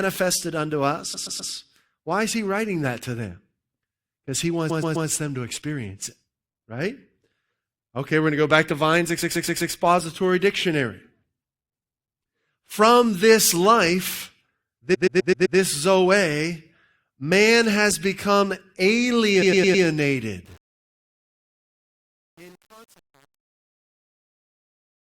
manifested unto us. Why is he writing that to them? Because he wants them to experience it, right? Okay, we're going to go back to Vine's expository dictionary. From this life, this Zoe, man has become alienated in consequence of the fall.